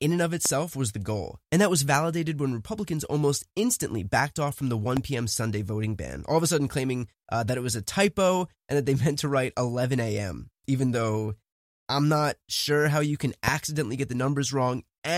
in and of itself was the goal, and that was validated when Republicans almost instantly backed off from the 1 p.m. Sunday voting ban, all of a sudden claiming uh, that it was a typo and that they meant to write 11 a.m., even though I'm not sure how you can accidentally get the numbers wrong and